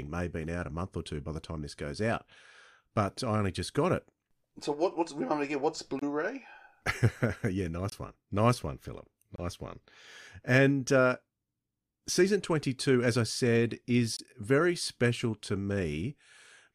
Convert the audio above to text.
may have been out a month or two by the time this goes out. But I only just got it. So what? What's remind me again? What's Blu-ray? yeah, nice one, nice one, Philip, nice one. And uh, season twenty-two, as I said, is very special to me